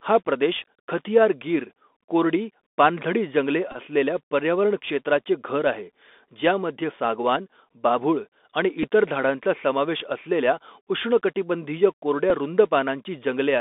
हा प्रदेश खथियार गिर कोरडी पानझडी जंगले असलेल्या पर्यावरण क्षेत्राचे घर आहे, ज्यामध्ये सागवान, बाभूळ आणि इतर झाडांचा समावेश असलेल्या उष्णकटिबंधीय कोरड्या रुंद पानांची जंगले